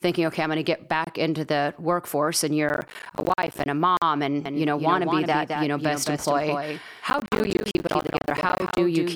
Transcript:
thinking, okay, I'm going to get back into the workforce, and you're a wife and a mom and, you know, want to be that, you know, best employee how do you keep it all together? How do you keep